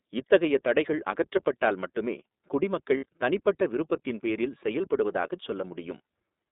இத்தகைய தடைகள் அகற்றப்பட்டால் மட்டுமே, குடிமக்கள் தனிப்பட்ட விருப்பத்தின் பேரில் செயல்படுவதாகச் சொல்ல முடியும்.